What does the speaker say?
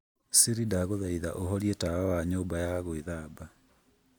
siri ndaguthaitha uhorie tawa wa nyumb aya gwithamba